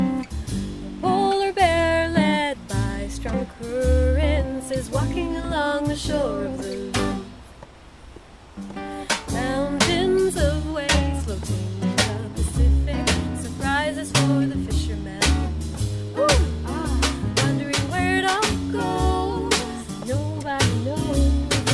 is walking along the shore of the